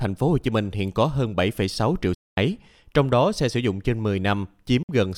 thành phố Hồ Chí Minh hiện có hơn 7,6 triệu máy, trong đó xe sử dụng trên 10 năm chiếm gần